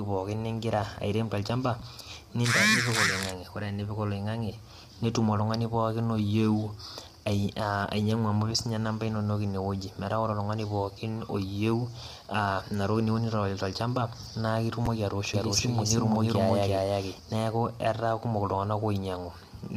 pookin ningira airem tolchamba nipik oloing'ange ore peipik oloing'ange netum oltung'ani pookin ooyieu amu ketii siininye inamba inonok ine wueji neeku ore oltung'ani pookin ooyieu nena tokitin niunito tolchamba neeku etaa kumok iltung'anak oinyiang'u